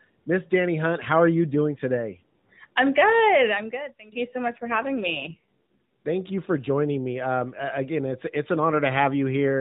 Miss Dani Hunt, how are you doing today? I'm good. I'm good. Thank you so much for having me. Thank you for joining me. Um, again, it's it's an honor to have you here.